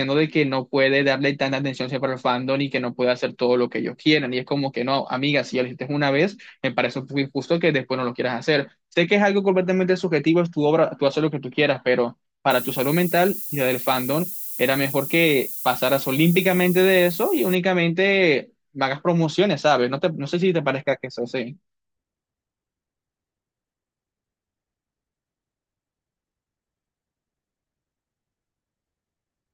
de que no puede darle tanta atención siempre al fandom y que no puede hacer todo lo que ellos quieran. Y es como que no, amiga, si ya lo hiciste una vez, me parece un poco injusto que después no lo quieras hacer. Sé que es algo completamente subjetivo, es tu obra, tú haces lo que tú quieras, pero para tu salud mental y la del fandom, era mejor que pasaras olímpicamente de eso y únicamente me hagas promociones, ¿sabes? No, te, no sé si te parezca que eso, sí.